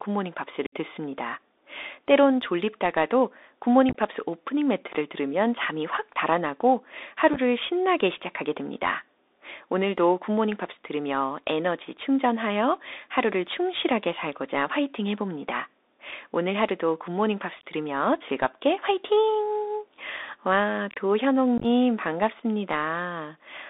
굿모닝 밥스를 듣습니다. 때론 졸립다가도 굿모닝 팝스 오프닝 매트를 들으면 잠이 확 달아나고 하루를 신나게 시작하게 됩니다. 오늘도 굿모닝 팝스 들으며 에너지 충전하여 하루를 충실하게 살고자 화이팅 해봅니다. 오늘 하루도 굿모닝 팝스 들으며 즐겁게 화이팅! 와, 도현옥님 반갑습니다.